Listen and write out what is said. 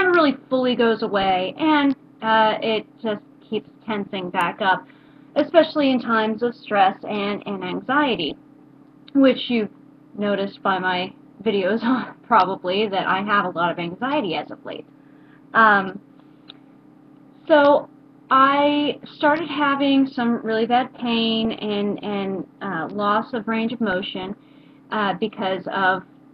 never really fully goes away, and uh, it just keeps tensing back up, especially in times of stress and, and anxiety, which you've noticed by my videos probably that I have a lot of anxiety as of late. Um, so I started having some really bad pain and, and uh, loss of range of motion uh, because of